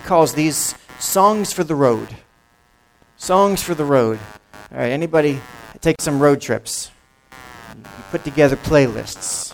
calls these songs for the road. Songs for the road. All right, anybody take some road trips? You put together playlists.